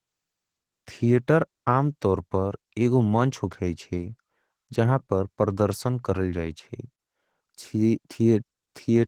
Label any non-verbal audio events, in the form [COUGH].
थियेटर आम तोर पर एगो मंच होगा है जहांपर परदर्शन करल जाएच्छे। [HESITATION] थियेटर